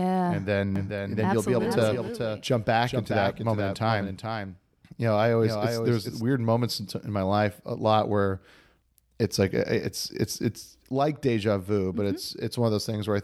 Yeah. And then then Absolutely. you'll be able to jump back into that moment in time. You know, I always it's there's weird moments in, in my life a lot where it's like uh, uh, it's it's it's like deja vu, but mm-hmm. it's it's one of those things where I